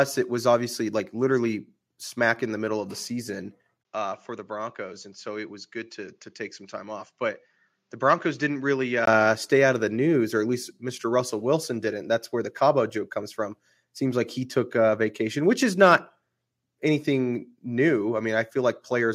us, it was obviously like literally smack in the middle of the season uh, for the Broncos, and so it was good to to take some time off. But the Broncos didn't really uh, stay out of the news, or at least Mr. Russell Wilson didn't. That's where the Cabo joke comes from. Seems like he took a uh, vacation, which is not anything new. I mean, I feel like players